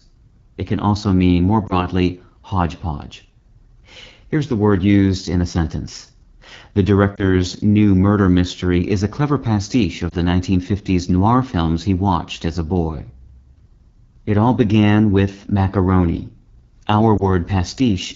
It can also mean, more broadly, hodgepodge. Here's the word used in a sentence the director's new murder mystery is a clever pastiche of the 1950s noir films he watched as a boy. It all began with macaroni. Our word pastiche